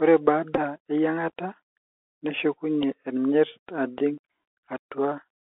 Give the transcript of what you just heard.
ore baada eyiangata, neshukunyie enyirt ajing atua ilala.